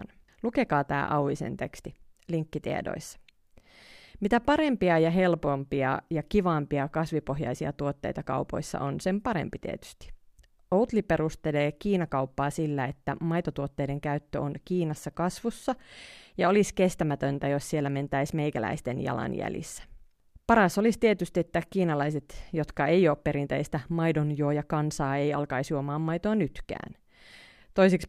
Lukekaa tämä Auvisen teksti, linkkitiedoissa. Mitä parempia ja helpompia ja kivampia kasvipohjaisia tuotteita kaupoissa on, sen parempi tietysti. Outli perustelee Kiinakauppaa sillä, että maitotuotteiden käyttö on Kiinassa kasvussa ja olisi kestämätöntä, jos siellä mentäisi meikäläisten jalanjäljissä. Paras olisi tietysti, että kiinalaiset, jotka ei ole perinteistä maidonjuoja kansaa, ei alkaisi juomaan maitoa nytkään. Toisiksi